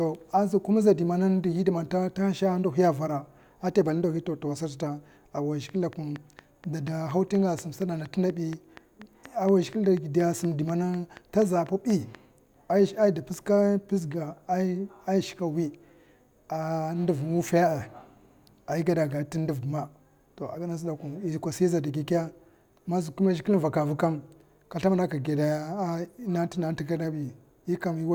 To azadi kuma man taza ndohi a vara a ta basid ndohi taw tawa sasata a wai zhikle dakun deda hadnga a simstad a na tingabi wai zhikle ɗadiya a sim man ta zha a pabi ai die gizhkan pizhga ai shakawi a ndur wuffa'a, igwada nduvma izada gike man zhikle invaka vaka vakam ka slambada aka gud nata nata abi yikam iwai